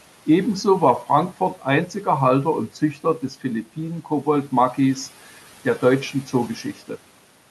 Ebenso war Frankfurt einziger Halter und Züchter des Philippinen-Koboldmakis der deutschen Zoogeschichte.